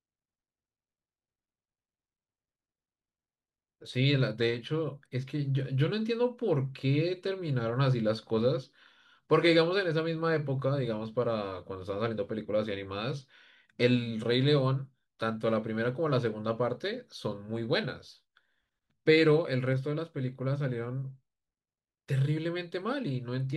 Sí, la- de hecho, es que yo, yo no entiendo por qué terminaron así las cosas, porque digamos en esa misma época, digamos para cuando estaban saliendo películas y animadas, El Rey León, tanto la primera como la segunda parte son muy buenas, pero el resto de las películas salieron terriblemente mal y no